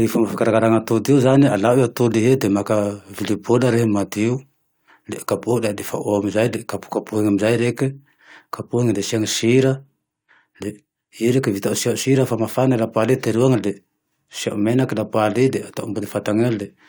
fomba fikarakarana atody io zane, alao atoly io he de maka vilia boly rehe madio, le kapohy le alefa ao amizay le kapokapohigne amizay reke. Kapohigne de asia sira. Dia i reke vitao asiagne sira, mafana lapoale teroany le asio menake lapoale. Dia atao ambony fatany eo le